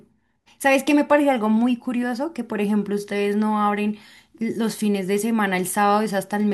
¿Sabes qué me parece algo muy curioso? Que, por ejemplo, ustedes no abren los fines de semana, el sábado es hasta el